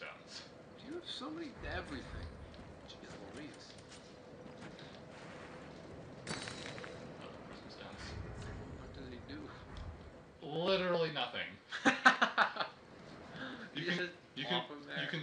stones. Do you have so many everything? Jeez Louise. literally nothing. you, you, can, you, can, you can